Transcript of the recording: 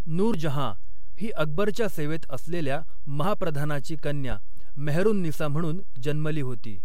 नूरजहाँ ही अकबरच्या सेवेत असलेल्या महाप्रधानाची कन्या मेहरुन्निसा म्हणून जन्मली होती.